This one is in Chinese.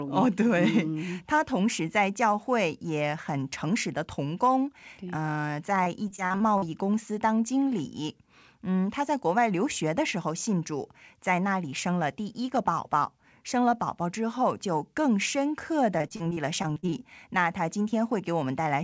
容易 哦。对他同时在教会也很诚实的童工，呃，在一家贸易公司当经理。嗯，他在国外留学的时候信主，在那里生了第一个宝宝。生了宝宝之后，就更深刻的经历了上帝。那他今天会给我们带来